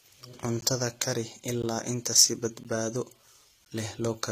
Cuntada kari ilaa inta si badbaado leh loo